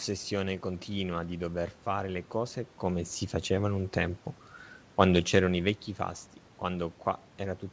L’ossessione continua di dover fare le cose come si facevano un tempo, quando c’erano i vecchi fasti, quando qua era tutta